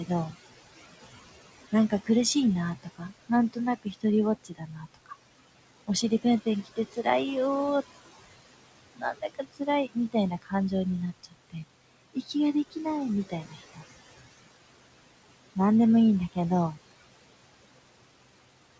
ど、なんか苦しいなとか、なんとなく一人ぼっちだなとか、お尻ペンペン来て辛いよってなんだか辛いみたいな感情になっちゃって、息ができないみたいな人。何でもいいんだけど、